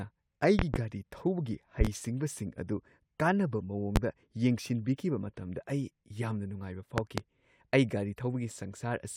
ꯑꯩꯒꯤ ꯒꯥꯔꯤ ꯊꯧꯕꯒꯤ ꯍꯩꯁꯤꯡꯕꯁꯤꯡ ꯑꯗꯨ ꯀꯥꯟꯅꯕ ꯃꯑꯣꯡꯗ ꯌꯦꯡꯁꯤꯟꯕꯤꯈꯤꯕ ꯃꯇꯝꯗ ꯑꯩ ꯌꯥꯝꯅ ꯅꯨꯡꯉꯥꯏꯕ ꯐꯥꯎꯈꯤ ꯫ ꯑꯩ ꯒꯥꯔꯤ ꯊꯧꯕꯒꯤ ꯁꯪꯁꯥꯔ